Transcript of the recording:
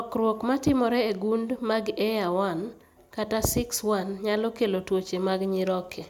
lokruok matimore e gund mag EYA1 kata SIX1 nyalo kelo tuoche mag nyiroke.